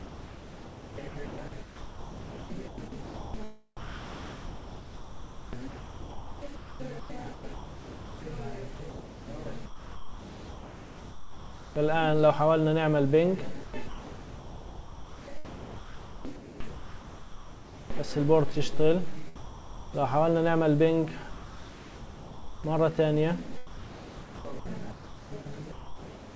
فالآن لو حاولنا نعمل بينج بس البورت يشتغل لو حاولنا نعمل بينج مرة تانية